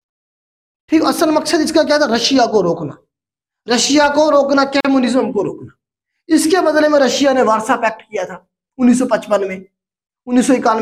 ठीक असल मकसद इसका क्या था रशिया को रोकना रशिया को रोकना कम्युनिज्म को रोकना इसके बदले में रशिया ने वार्सा पैक्ट किया था 1955 में उन्नीस